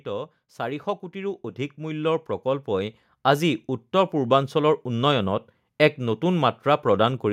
৪০০ কোটিৰো অধিক মূল্যৰ প্ৰকল্পই আজি উত্তৰ পূৰ্বাঞ্চলৰ উন্নয়নত এক নতুন মাত্ৰা প্ৰদান